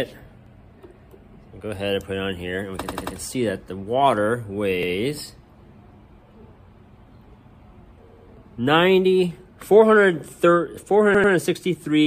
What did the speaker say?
it. I'll go ahead and put it on here and we can see that the water weighs 90, 463